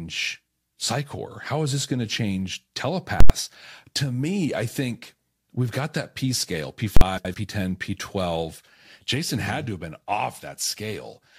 Psi Corps? How is this going to change telepaths? To me, I think we've got that P scale, P5, P10, P12. Jason had to have been off that scale.